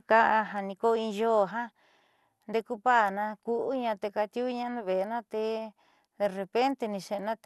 jiaani koo in yoo jandeku pa'ana ku'uña teekatiuuña nuunve'ena te derrepente niixe'ena